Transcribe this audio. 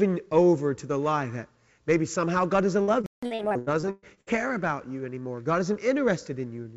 over to the lie that maybe somehow God doesn't love you anymore, God doesn't care about you anymore, God isn't interested in you